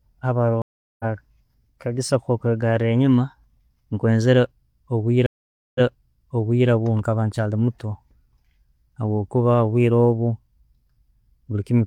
abaraho akagisa ko kwegara enjuma nkwezere obwire bwenkaba nkyali muto habwokuba obwire obwo buli kimu